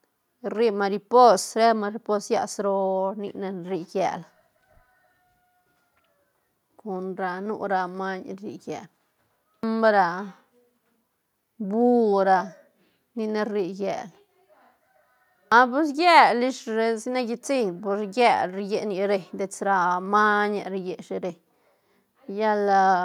rri maripos eh maripos llas roo nic nac ni rri llel, con ra nu ra maiñ rri llel dam ra búho ra ni ne rri llel a pues llel ish sa nac yitsiñ pur llel ri lle nic reiñ dets ra mañe ri lle shi reñ llala